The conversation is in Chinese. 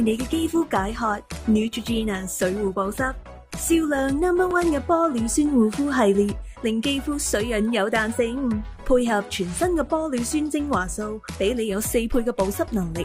你嘅肌肤解渴，Neutrogena 水护保湿，少量 Number One 嘅玻尿酸护肤系列，令肌肤水润有弹性，配合全新嘅玻尿酸精华素，俾你有四倍嘅保湿能力